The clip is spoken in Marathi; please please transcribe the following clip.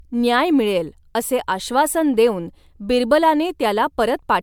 न्याय मिळेल, असे आश्वासन देऊन बिरबलाने त्याला परत